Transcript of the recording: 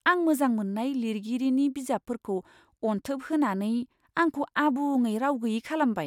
आं मोजां मोन्नाय लिरगिरिनि बिजाबफोरखौ अनथोब होनानै आंखौ आबुङै राव गैयै खालामबाय।